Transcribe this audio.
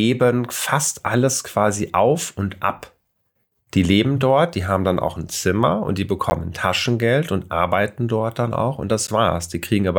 geben fast alles quasi auf und ab. Die leben dort, die haben dann auch ein Zimmer und die bekommen Taschengeld und arbeiten dort dann auch und das war's. Die kriegen aber